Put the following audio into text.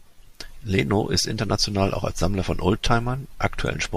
Leno ist international auch als Sammler von Oldtimern, aktuellen